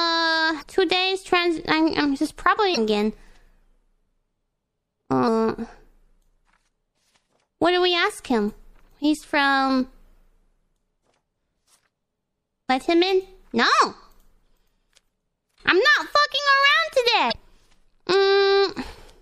Uh, today's trans. I'm I'm just probably again. Uh, what do we ask him? He's from. Let him in. No. I'm not fucking Mm.